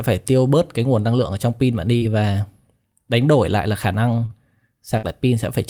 phải tiêu bớt cái nguồn năng lượng ở trong pin bạn đi và đánh đổi lại là khả năng sạc lại pin sẽ phải